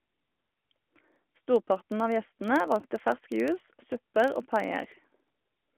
Storparten av gjestene valgte fersk juice, supper og paier.